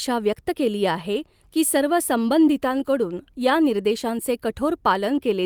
व्यक्त केली आहे की सर्व संबंधितांकडून या निर्देशांचे कठोर पालन केले